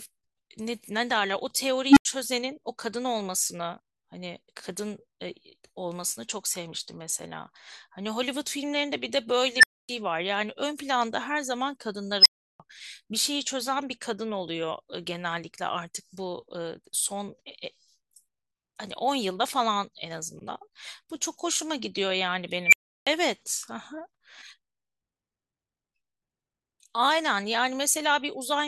ne, ne derler o teoriyi çözenin o kadın olmasını hani kadın e, olmasını çok sevmiştim mesela. Hani Hollywood filmlerinde bir de böyle şey var. Yani ön planda her zaman kadınlar Bir şeyi çözen bir kadın oluyor e, genellikle artık bu e, son e, e, hani 10 yılda falan en azından. Bu çok hoşuma gidiyor yani benim. Evet. Aynen yani mesela bir uzay